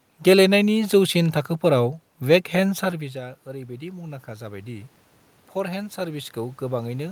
गेलेनायनि जौसिन थाखोफोराव, बेकहैन्ड सार्विसा ओरैबायदि मुंदांखा जाबायदि फरहेन्ड सार्विसखौ गोबाङैनो नुनो